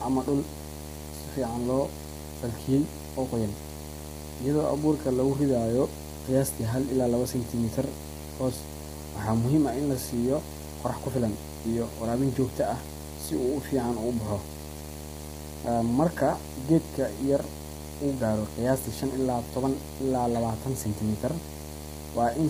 ama dhul si fiican loo falkiyay oo qoyan, iyadoo abuurka lagu ridayo qiyaastii hal iyo labo sentimitar hoos. Waxaa muhiim ah in la siiyo qorax ku filan iyo waraabin joogto ah si uu si fiican u baxo. Marka geedka yar uu gaaro qiyaastii shan iyo toban ila labatan sentimitar, waa in